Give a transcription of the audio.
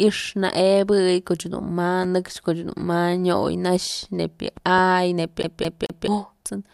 nayx na'ebëy koch dun ma nëkxë kch dun ma yoy nax neyb yë a'ay nëyb ujt'sën,